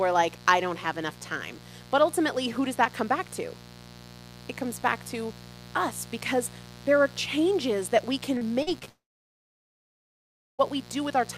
were like, I don't have enough time. But ultimately, who does that come back to? It comes back to us because there are changes that we can make what we do with our